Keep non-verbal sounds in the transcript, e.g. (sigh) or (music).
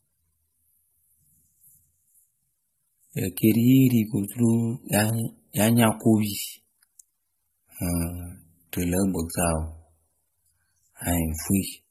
Ekeeriye yǝ ri koturu yáa nya okopi (hesitation) rǝ lǝ̌ ǝkpǝǝkǝ sa wɔɔ, anyɩŋ